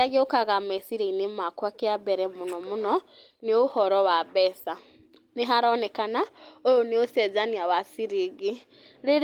gĩũkaga meciria-inĩ makwa kĩa mbere mũno mũno, nĩ ũhoro wa mbeca. Nĩ haronekana ũyũ nĩ ũcenjania wa ciringi. Rĩrĩa